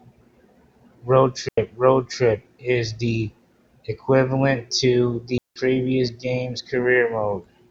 Road Trip - "Road Trip" is the equivalent to the previous game's "Career Mode.